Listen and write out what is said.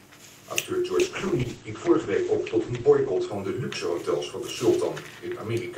Acteur George Clooney riep vorige week op tot een boycott van de luxe hotels van de Sultan in Amerika